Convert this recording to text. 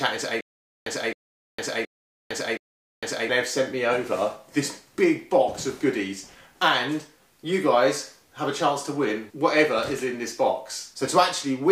chatting to 8 they've sent me over this big box of goodies and you guys have a chance to win whatever is in this box. So to actually win